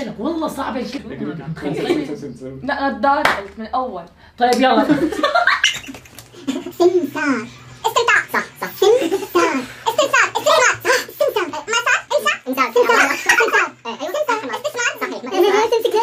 لك والله صعبة الكلمة لا نضارة قلت من الأول طيب يلا سمسار استمتاع صح صح سمسار استمسار استثمار إيه، صح سمسار إيه، مسار امسا امساك سمسار سمسار إيه، ايوه سمسار استثمار صحيح ما إيه، سمسك